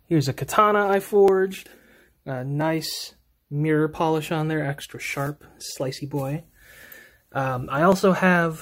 here's a katana I forged. A uh, nice mirror polish on there, extra sharp, slicey boy. Um, I also have